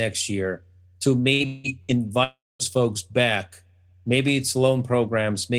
next year to maybe invite folks back Maybe it's loan programs,